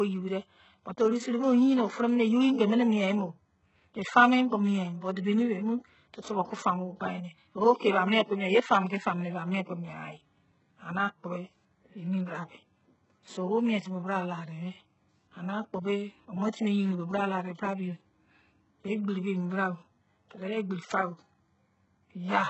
yor dei but. Oruserimie oyein otubo ofura efamugbo emini miemo but bemibe em famu kpo bainei eba mickpo mie-gha yei famu ki famu nu bei eba mugha yei, anei akpobe bei mi emi brabe so obei mietimi mubra laidehe eniye me mu timi yerin timi bo laidebra mi o bei egbeni bei emi bra pelei-egben fa.